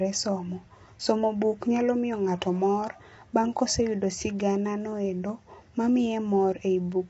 somo, somo buk nyalo miyo ngato mor bang koseyudo sigana noendo mamiye mor ei bugno